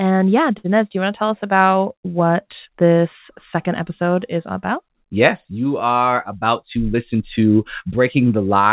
and yeah, Danez, do you want to tell us about what this second episode is about? Yes, you are about to listen to Breaking the Line,